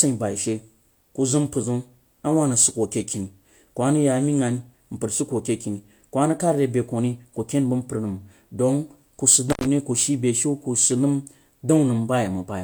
asain bai she ku zim mbar zau a wah vag mii ghanimpra sid ko ake kin, kuma rag kad re nai ku ken bag mpər nəm. Dan nəm bayeimanf